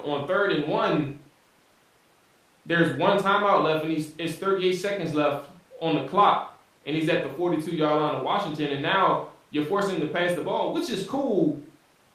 on third and one, there's one timeout left and he's it's 38 seconds left on the clock and he's at the 42 yard line of Washington. And now you're forcing him to pass the ball, which is cool,